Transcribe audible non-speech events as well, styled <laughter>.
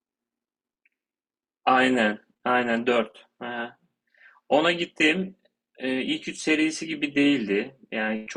<laughs> Aynen, aynen 4. Ona gittiğim e, ilk 3 serisi gibi değildi. Yani